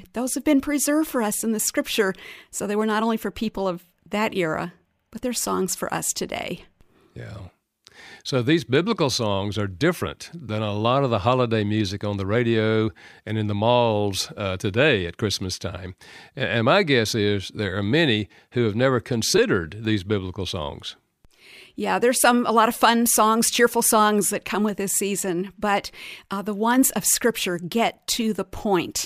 those have been preserved for us in the scripture, so they were not only for people of that era, but they're songs for us today. Yeah. So these biblical songs are different than a lot of the holiday music on the radio and in the malls uh, today at Christmas time. And my guess is there are many who have never considered these biblical songs. Yeah, there's some a lot of fun songs, cheerful songs that come with this season, but uh, the ones of Scripture get to the point